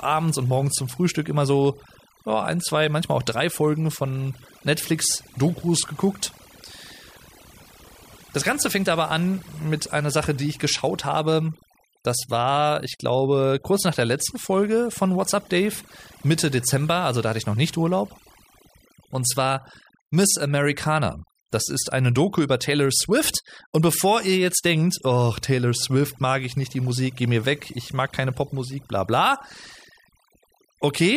abends und morgens zum Frühstück immer so ja, ein, zwei, manchmal auch drei Folgen von Netflix-Dokus geguckt. Das Ganze fängt aber an mit einer Sache, die ich geschaut habe. Das war, ich glaube, kurz nach der letzten Folge von WhatsApp Dave, Mitte Dezember, also da hatte ich noch nicht Urlaub. Und zwar Miss Americana. Das ist eine Doku über Taylor Swift. Und bevor ihr jetzt denkt, oh, Taylor Swift mag ich nicht die Musik, geh mir weg, ich mag keine Popmusik, bla bla. Okay.